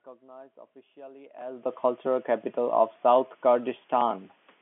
recognized officially as the cultural capital of South Kurdistan.